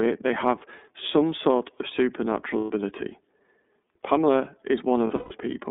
it, they have some sort of supernatural ability. Pamela is one of those people,